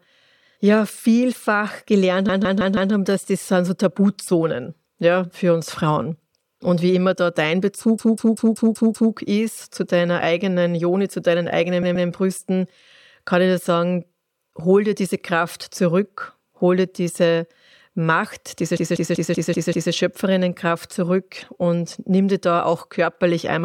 ja vielfach gelernt haben, dass das sind so Tabuzonen ja, für uns Frauen. Und wie immer da dein Bezug ist zu deiner eigenen Joni, zu deinen eigenen Brüsten, kann ich dir sagen, hol dir diese Kraft zurück, hol dir diese Macht, diese Schöpferinnenkraft zurück und nimm dir da auch körperlich einmal